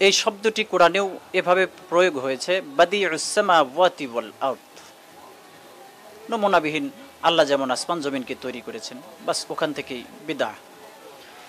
এই শব্দটি কোরআনেও এভাবে প্রয়োগ হয়েছে বাদি ওয়াতি ওয়াল আউট নমুনাবিহীন আল্লাহ যেমন আসমান জমিনকে তৈরি করেছেন বাস ওখান থেকেই বিদা